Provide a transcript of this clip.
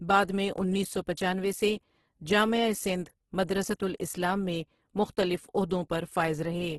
بعد میں انیس سو پچانوے سے جامعہ سندھ مدرستہ الاسلام میں مختلف عہدوں پہ فائز رہے ۔